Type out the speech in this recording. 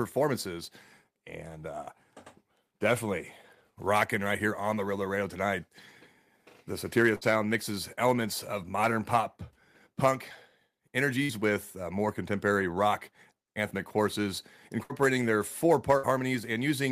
performances. And uh, definitely rocking right here on the Rela Radio tonight. The Syteria sound mixes elements of modern pop punk energies with uh, more contemporary rock anthemic choruses, incorporating their four part harmonies and using